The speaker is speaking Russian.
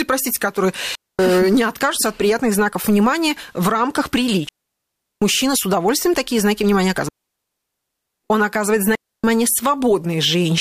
простите, которые э, не откажутся от приятных знаков внимания в рамках приличий, мужчина с удовольствием такие знаки внимания оказывает. он оказывает знаки внимания свободной женщине,